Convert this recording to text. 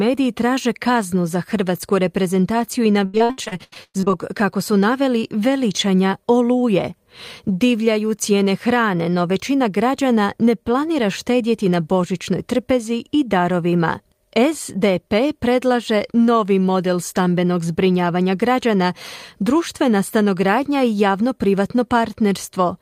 mediji traže kaznu za hrvatsku reprezentaciju i navijače zbog, kako su naveli, veličanja oluje. Divljaju cijene hrane, no većina građana ne planira štedjeti na božićnoj trpezi i darovima. SDP predlaže novi model stambenog zbrinjavanja građana, društvena stanogradnja i javno-privatno partnerstvo.